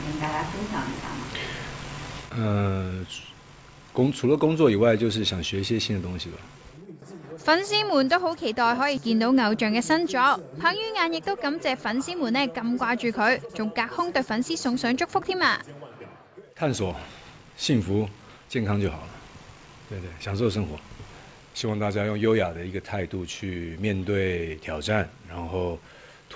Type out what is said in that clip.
跟大家分享一下吗？工除了工作以外，就是想学一些新的东西。吧。粉丝们都好期待可以见到偶像的新作，彭于晏亦都感谢粉丝们呢，咁挂住佢，仲隔空对粉丝送上祝福添啊！探索幸福、健康就好了。对对，享受生活。希望大家用优雅的一个态度去面对挑战，然后